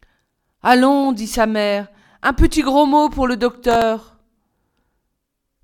Allons, dit sa mère, un petit gros mot pour le docteur.